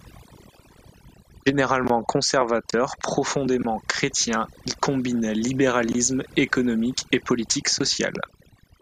Généralement conservateur, profondément chrétien, il combine libéralisme économique et politiques sociales.